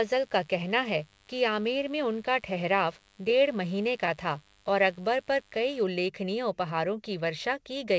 फज़ल का कहना है कि आमेर में उनका ठहराव डेढ़ महीने का था और अकबर पर कई उल्लेखनीय उपहारों की वर्षा की